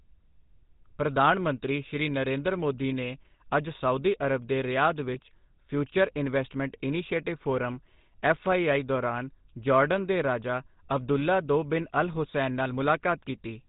ਪ੍ਰਧਾਨ ਮੰਤਰੀ ਸ਼੍ਰੀ ਨਰੇਂਦਰ ਮੋਦੀ ਨੇ ਅੱਜ ਸਾਊਦੀ ਅਰਬ ਦੇ ਰਿਆਧ ਵਿੱਚ future investment initiative forum FII ਦੌਰਾਨ ਜੌਰਡਨ ਦੇ ਰਾਜਾ ਅਬਦੁੱਲਾ ਦੋ ਬਿਨ ਅਲ ਹੁਸੈਨ ਨਾਲ ਮੁਲਾਕਾਤ ਕੀਤੀ।